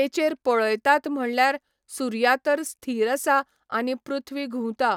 तेचेर पळयतात म्हणल्यार सुर्या तर स्थिर आसा आनी पृथ्वी घुंवता.